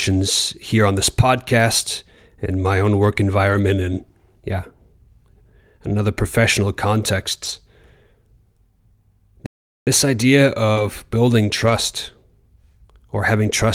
here on this podcast, in my own work environment, and yeah, in other professional contexts. This idea of building trust or having trust